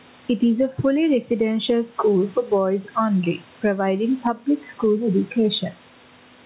It is a fully residential school for boys only, providing public school education.